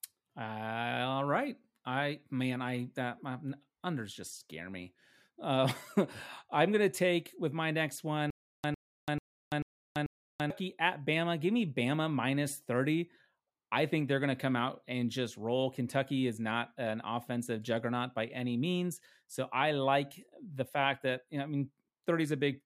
Uh, all right. I man, I that I'm, unders just scare me. Uh, I'm going to take with my next one. Kentucky at Bama. Give me Bama minus 30. I think they're going to come out and just roll. Kentucky is not an offensive juggernaut by any means. So I like the fact that, you know, I mean, 30 is a big,